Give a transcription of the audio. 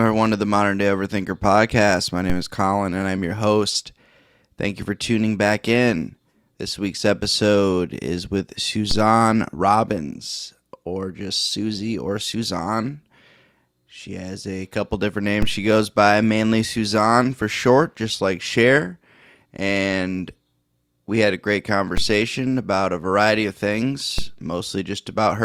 everyone, to the Modern Day Overthinker podcast. My name is Collin, and I'm your host. Thank you for tuning back in. This week's episode is with Suzon Robbins, or just Susie or Suzanne. She has a couple different names. She goes by mainly Suzanne for short, just like Cher. And we had a great conversation about a variety of things, mostly just about her